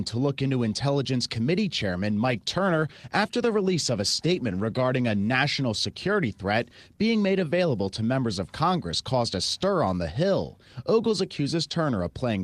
to look into Intelligence Committee Chairman Mike Turner after the release of a statement regarding a national security threat being made available to members of Congress caused a stir on the Hill. Ogles accuses Turner of playing